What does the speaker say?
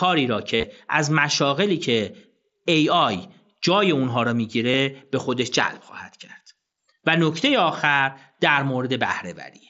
کاری را که از مشاغلی که AI جای اونها را میگیره به خودش جلب خواهد کرد و نکته آخر در مورد بهرهوری